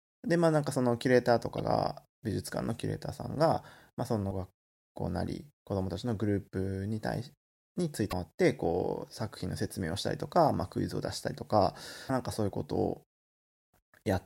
で、まあなんかそのキュレーターとかが、美術館のキュレーターさんが、まあその学校なり、子供たちのグループに対し、につい回って、こう、作品の説明をしたりとか、まあクイズを出したりとか、あなんかそういうことをやっ